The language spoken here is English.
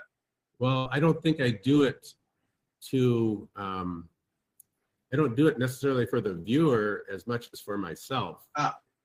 well i don't think i do it to um, i don't do it necessarily for the viewer as much as for myself ah